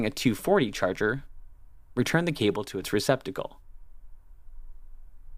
a 240 charger, return the cable to its receptacle.